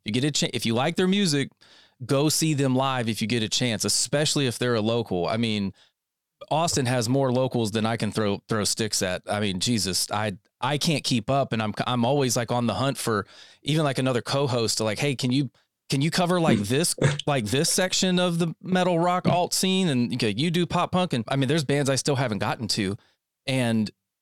you get a ch- if you like their music, go see them live if you get a chance, especially if they're a local. I mean, Austin has more locals than I can throw throw sticks at. I mean, Jesus, I I can't keep up, and I'm I'm always like on the hunt for even like another co-host to like, hey, can you can you cover like hmm. this like this section of the metal rock alt scene and okay, you do pop punk and I mean there's bands I still haven't gotten to and